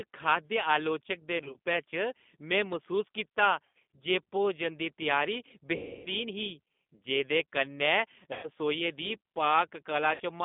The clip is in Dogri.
खाद्य आलोचक दे रूपै च, मैं मसूस कीता जे भोजन दी त्यारी बेह्तरीन ही, जेह्दे कन्नै रसोइये दी पाक-कला च